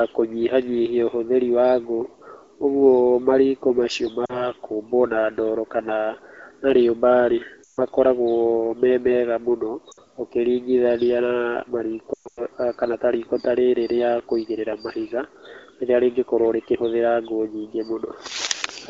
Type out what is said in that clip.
kũnyihanyihia ũhũthĩri wa ngũ, ũgwo mariko macio ma kũmbwo na ndoro kana na rĩũmba-rĩ, nĩmakoragwo me mega mũno ũkĩringithania na mariko kana ta riko ta rĩrĩ rĩa kũigĩrĩra mahiga, rĩrĩa rĩngĩkorwo rĩkĩhũthĩra ngũ nyingĩ mũno.